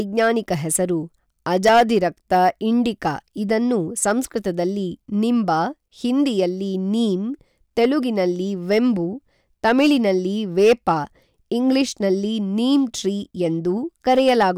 ವೈಜ್ಞಾನಿಕ ಹೆಸರು Azadirachta indica ಇದನ್ನು ಸಂಸ್ಕೃತದಲ್ಲಿ ನಿಂಬ ಹಿಂದಿಯಲ್ಲಿ ನೀಮ್ ತೆಲುಗಿನಲ್ಲಿ ವೆಂಬು ತೆಮಿಳಿನಲ್ಲಿ ವೇಪ ಇಂಗ್ಲೀಷ್ ನಲ್ಲಿ ನೀಮ್ ಟ್ರೀ ಎಂದು ಕರೆಯಲಾಗುತ್ತದೆ